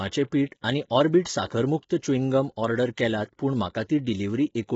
गव्हाचे पीठ आनी ऑर्बिट साकर मुक्त च्यूइंग गम ऑर्डर केल्यात पूण म्हाका ती डिलिव्हरी